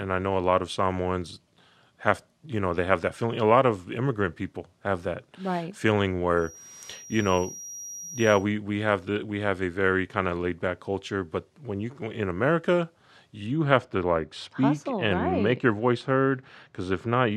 and I know a lot of Samoans have you know they have that feeling. A lot of immigrant people have that right. feeling where, you know, yeah we we have the we have a very kind of laid back culture but when you in america you have to like speak Hustle, and right. make your voice heard because if not you